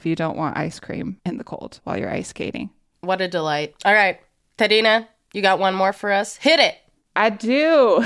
you don't want ice cream in the cold while you're ice skating. What a delight. All right, Terina, you got one more for us? Hit it. I do.